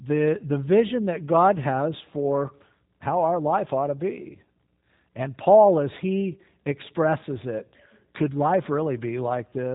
The, the vision that God has for how our life ought to be. And Paul, as he expresses it, could life really be like